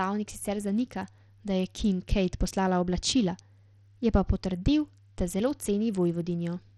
predstavnik sicer zanika, da je Kim Kate poslala oblačila, je pa potrdil, da zelo ceni vojvodinjo.